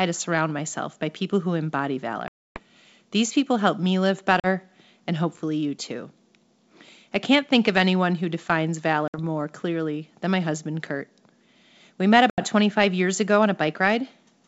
to surround myself by people who embody valor. These people help me live better, and hopefully you too. I can't think of anyone who defines valor more clearly than my husband, Kurt. We met about 25 years ago on a bike ride.